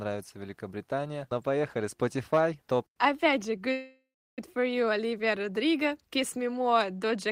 нравится Великобритания. Но поехали, Spotify, топ. Опять же, good for you, Оливия Родриго, Kiss Me More, Doja